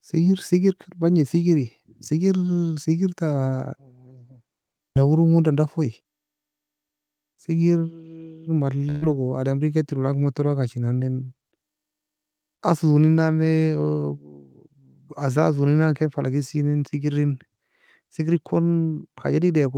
Sigir Sigir kal bangi sigiry sigir, ta dawiy rondan ei daffo sigir malaie logo, ademri ken tino lak mato lak fashi nan ne. اصل uonie nan ne, اساس uonie nan ken fala kisin nen sigren. Sigir ekon حاجة deigidae